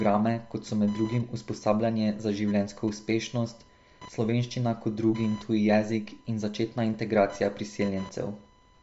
programe, kot so med drugim usposabljanje za življenjsko uspešnost, slovenščina kot drugi in tuji jezik in začetna integracija priseljencev.